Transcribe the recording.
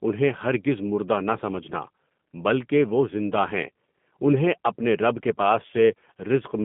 انہیں ہرگز مردہ نہ سمجھنا، بلکہ وہ زندہ ہیں، انہیں اپنے رب کے پاس سے رزق